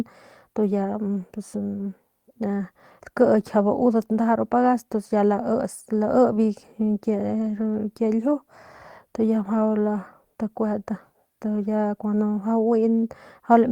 tuns ya pus lakiky mjau baudat ru pagas y ya tons ya laits lai bi ñkie ñkie ljiu y ya mjau kuenta mjau lamiñ